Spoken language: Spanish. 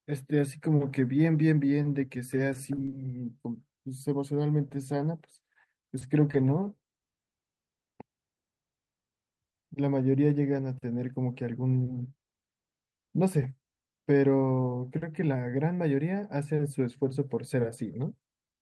este así como que bien, bien, bien de que sea así como, pues, emocionalmente sana, pues, pues creo que no. La mayoría llegan a tener como que algún, no sé, pero creo que la gran mayoría hacen su esfuerzo por ser así, ¿no?